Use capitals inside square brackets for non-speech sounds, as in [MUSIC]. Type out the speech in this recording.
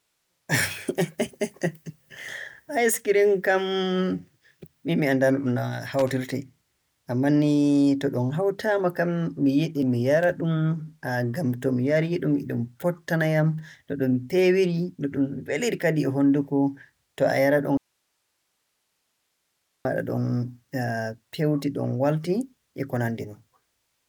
[NOISE] Ayisikirim kam miin mi anndaa no ɗum maa hawtortee. Ammaa ni, to ɗum hawtaama kam, mi yiɗi mi yara-ɗum, ngam to mi yarii-ɗum e ɗum fottana yam. No ɗum feewiri, no ɗum weliri kadi e honnduko. To a yara ɗum maaɗa ɗon [HESITATION] feewiri, ɗon waaltii e ko nanndi non.